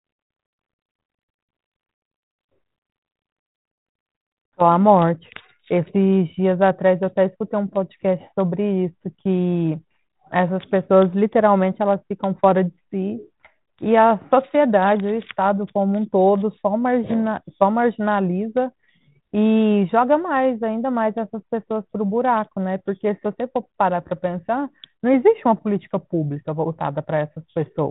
Só a morte. Esses dias atrás eu até escutei um podcast sobre isso, que essas pessoas literalmente elas ficam fora de si e a sociedade, o Estado como um todo, só margina, só marginaliza e joga mais, ainda mais essas pessoas para o buraco, né? Porque se você for parar para pensar, não existe uma política pública voltada para essas pessoas.